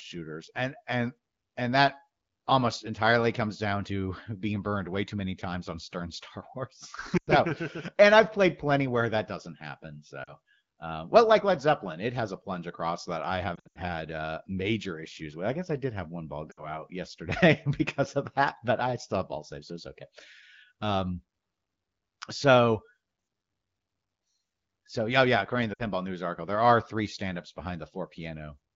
shooters, and and and that almost entirely comes down to being burned way too many times on Stern Star Wars. so, and I've played plenty where that doesn't happen. So, uh, well, like Led Zeppelin, it has a plunge across that I haven't had uh, major issues with. I guess I did have one ball go out yesterday because of that, but I still have ball saves, so it's okay. Um, so so yeah, yeah. According to Pinball News article, there are three stand-ups behind the four piano